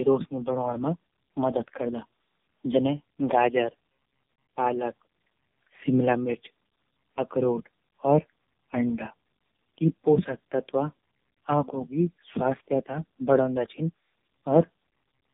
रोशनी बढाण मा मदद करदा ।जनैई गाजर पालक, शिमला मिर्च, अखरोट, अर अंडा।।ई पोषक तत्व आंखो की स्वास्थ्य तै बढोंदा छिन। और